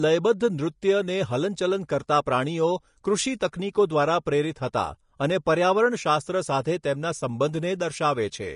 લયબદ્ધ નૃત્ય ને હલનચલન કરતા પ્રાણીઓ, કૃષિ તકનીકો દ્વારા પ્રેરિત હતા અને પર્યાવરણશાસ્ત્ર સાથે તેમના સંબંધને દર્શાવે છે.